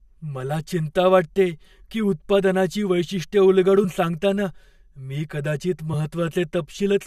मला चिंता वाटतेय की उत्पादनाची वैशिष्ट्यं उलगडून सांगताना मी कदाचित महत्त्वाचे तपशीलच